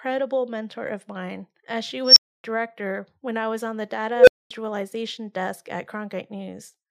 incredible mentor of mine, as she director when I was on the data visualization desk at Cronkite News.